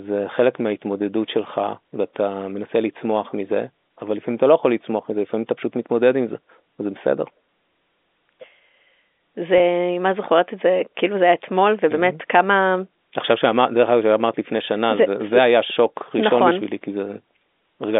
חלק מההתמודדות שלך, ואתה מנסה לצמוח מזה, אבל לפעמים אתה לא יכול לצמוח מזה, לפעמים אתה פשוט מתמודד עם זה, וזה בסדר. זה, אם את זוכרת את זה, כאילו זה היה אתמול, ובאמת mm-hmm. כמה... עכשיו שאמרת, דרך אגב, שאמרת לפני שנה, זה, זה, זה, זה היה שוק ראשון נכון. בשבילי, כי זה, הרגשתי